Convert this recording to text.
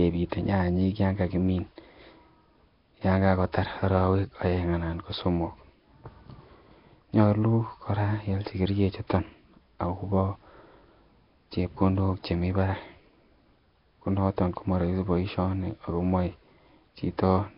kepite nyanyik yon kakimin yon kakotar orowek oeng anan ko somok, nyolu Koraa iolchi kerichek chuton akobo chepkondok chemii barak ko noton ko moroisi boishoni ako moi chito